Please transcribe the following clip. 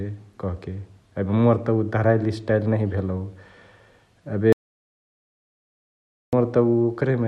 रे कहके, एबे मोर त उ धरइली स्टाईल नहिया भेलौ । मोर त उकरही मा